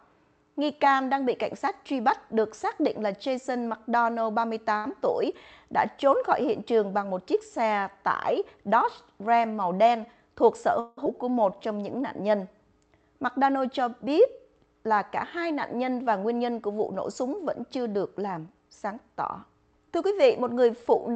Nghi can đang bị cảnh sát truy bắt được xác định là Jason McDonald, 38 tuổi, đã trốn khỏi hiện trường bằng một chiếc xe tải Dodge Ram màu đen thuộc sở hữu của một trong những nạn nhân. McDonald cho biết là cả hai nạn nhân và nguyên nhân của vụ nổ súng vẫn chưa được làm sáng tỏ. Thưa quý vị, một người phụ